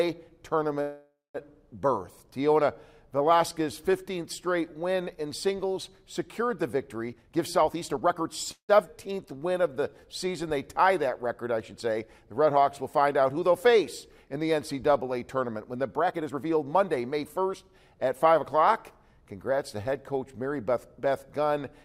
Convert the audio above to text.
tournament berth. Tiona Velasquez's 15th straight win in singles secured the victory give Southeast a record 17th win of the season. They tie that record, I should say. The Redhawks will find out who they'll face in the NCAA tournament when the bracket is revealed Monday, May 1st at 5 o'clock. Congrats to head coach Mary Beth, Beth Gunn.